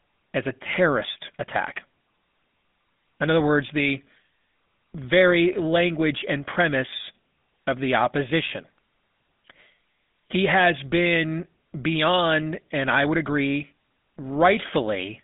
as a terrorist attack. In other words, the very language and premise of the opposition. He has been beyond, and I would agree, rightfully